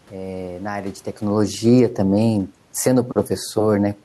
eh, na área de tecnologia também, sendo professor, né?